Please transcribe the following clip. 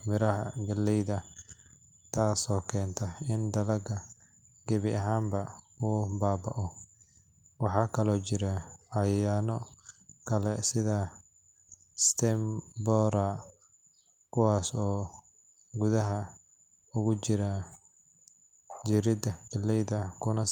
miraha galleyda, taasoo keenta in dalagga gebi ahaanba uu baaba’o. Waxaa kaloo jira cayayaanno kale sida stem borers, kuwaas oo gudaha ugu jira jirida galleyda kuna